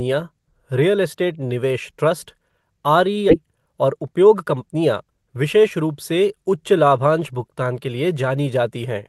Real estate निवेश trust, REIT, और उपयोग कंपनियां, विशेष रूप से, उच्च लाभांश भुगतान के लिए जानी जाती हैं।